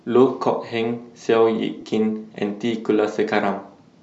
Loh Kok Heng Seow Yit Kin and T Kulasekaram